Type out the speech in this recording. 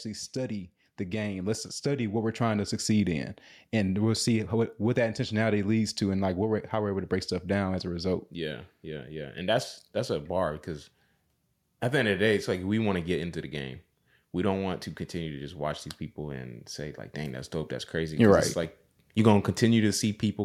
study the game. Let's study what we're trying to succeed in, and we'll see what what that intentionality leads to, and like what we're, how we're able to break stuff down as a result. Yeah, yeah, yeah, and that's that's a bar because at the end of the day, it's like we want to get into the game. We don't want to continue to just watch these people and say like, "Dang, that's dope, that's crazy." You're right. It's like you're gonna continue to see people